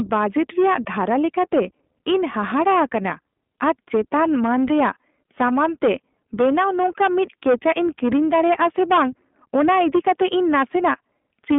budget ᱨᱮᱭᱟᱜ ᱫᱷᱟᱨᱟ ᱞᱮᱠᱟᱛᱮ, ᱤᱧ ᱦᱟᱦᱟᱲᱟᱜ ᱟᱠᱟᱱᱟ ᱟᱨ ᱪᱮᱛᱟᱱᱼᱢᱟᱹᱱ ᱨᱮᱭᱟᱜ ᱥᱟᱢᱟᱱᱚᱢᱛᱮ ᱵᱮᱱᱟᱣ ᱱᱚᱝᱠᱟ ᱢᱤᱫ ᱠᱮᱪᱟᱜ ᱤᱧ ᱠᱤᱨᱤᱧ ᱫᱟᱲᱮᱭᱟᱜᱼᱟ ᱥᱮ ᱵᱟᱝ ᱚᱱᱟ ᱤᱫᱤ ᱠᱟᱛᱮ ᱤᱧ ᱱᱟᱥᱮᱱᱟᱜ